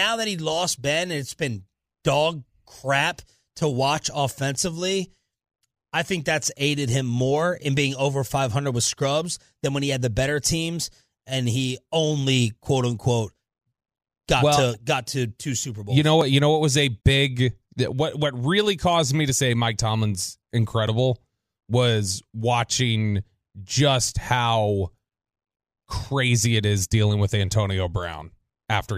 now that he lost Ben, it's been dog crap to watch offensively. I think that's aided him more in being over 500 with Scrubs than when he had the better teams and he only quote unquote got well, to got to two Super Bowls. You know what? You know what was a big what what really caused me to say Mike Tomlin's incredible was watching just how crazy it is dealing with Antonio Brown after